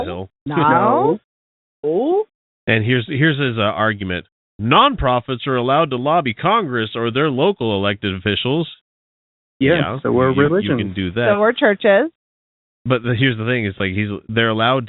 the Hill. No. no. And here's here's his uh, argument: nonprofits are allowed to lobby Congress or their local elected officials. Yeah, yeah so we're religious. religion. You can do that. So we're churches. But the, here's the thing: is like he's they're allowed